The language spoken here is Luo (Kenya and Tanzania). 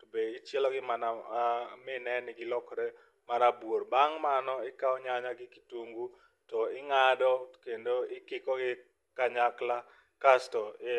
tobe ichielo gi mana mine ni gilokore marabuor. Bang' mano, ikao nyanya gi kitungu to ingado kendo ikiko gi kanyakla kasto